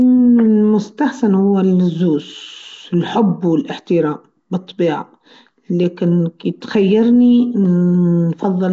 من المستحسن هو من الزوز الحب و الإحترام بالطباع لاكن بتخيرني نفظل